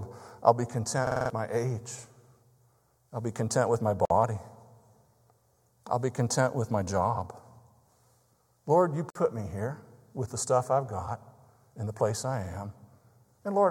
I'll be content my age. I'll be content with my body. I'll be content with my job. Lord, you put me here with the stuff I've got in the place I am. And Lord,